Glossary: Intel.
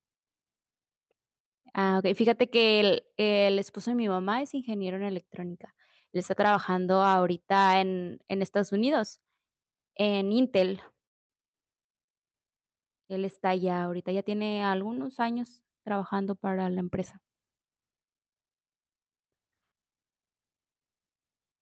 Ah, ok. Fíjate que el, el esposo de mi mamá es ingeniero en electrónica. Él está trabajando ahorita en, en Estados Unidos, en Intel. Él está ya ahorita, ya tiene algunos años trabajando para la empresa.